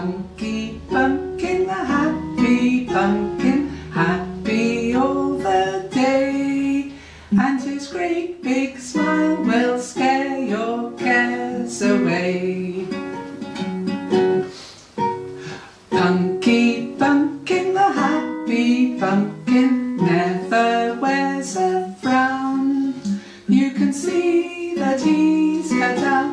his great big smile will scare your cares away. Punky pumpkin, the happy pumpkin, never wears a frown. You can see that he's cut out